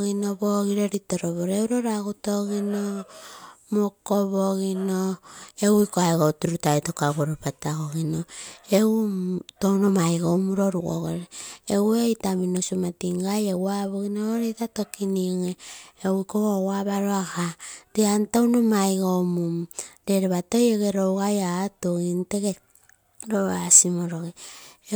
pogiroo ritoropo, lagutoginoo mokopoginoo egu ikoo aigou tunutai tokaguoro patagogino. Egu touno maigou muroo egu ee etamino sumating egu apogino oritou tokin ee egu ikogo egu aparoo aga lee an touno maigou mum lee ropa toi ege lougai atugin tege lo asimoroge.